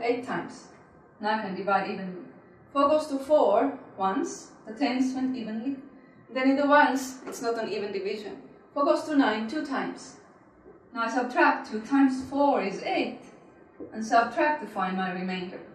8 times. Now I can divide evenly. 4 goes to 4 once, the tens went evenly. Then in the ones, it's not an even division. 4 goes to 9 2 times. Now I subtract 2 times 4 is 8 and subtract to find my remainder.